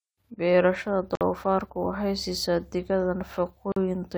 Beerashada doofaarku waxay siisaa digada nafaqooyin